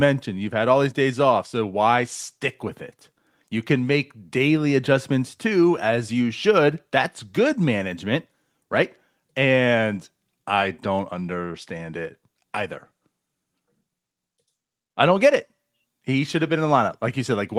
mentioned you've had all these days off so why stick with it you can make daily adjustments too, as you should. That's good management, right? And I don't understand it either. I don't get it. He should have been in the lineup. Like you said, like